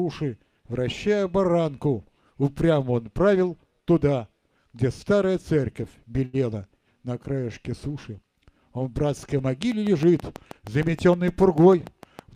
уши, вращая баранку, упрямо он правил туда, где старая церковь Белена на краешке суши. Он в братской могиле лежит, заметенный пургой, в